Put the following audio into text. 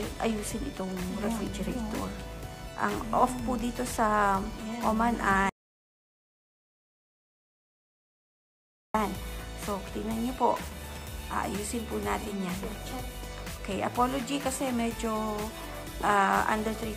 maayusin itong refrigerator. Ang off po dito sa Oman ay Ayan. So, tingnan niyo po. ayusin po natin yan. Okay, apology kasi medyo uh, under